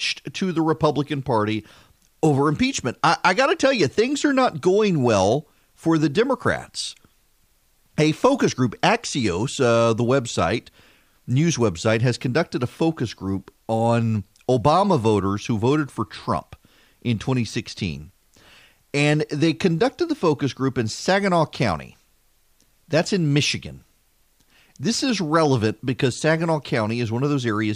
to the Republican Party over impeachment. I, I got to tell you, things are not going well for the Democrats. A focus group, Axios, uh, the website, news website, has conducted a focus group on Obama voters who voted for Trump in 2016. And they conducted the focus group in Saginaw County. That's in Michigan. This is relevant because Saginaw County is one of those areas